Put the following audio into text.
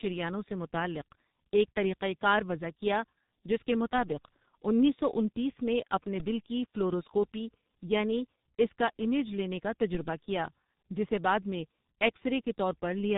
شریانوں سے متعلق ایک طریقہ کار وضح کیا جس کے مطابق انیس سو انتیس میں اپنے دل کی فلوروسکوپی یعنی اس کا امیج لینے کا تجربہ کیا جسے بعد میں ایکسرے کے طور پر لیا